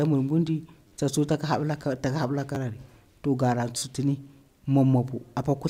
mbur burdi, tsa tsu tsak haɓila kirari, to gara ntsutini mommopu apa